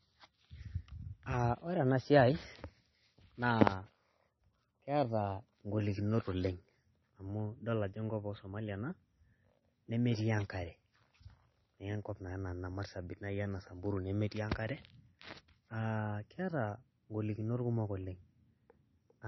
aa ore ena siai, naa keta ngolinot oelng. amu idol ajo enkop oosomali ena. nemetii enkare, neee enkop ena anaa marsabit samburu nemetii enkare, aa keeta ng'olikinot kumok oleng'.aa